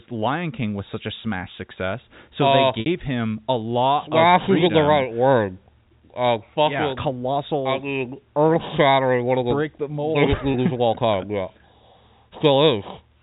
Lion King was such a smash success. So uh, they oh. gave him a lot. Smash of isn't the right word. Uh, fucking, yeah, colossal. I mean, earth shattering. One of the break the mold. biggest movies of all time. Yeah, still is.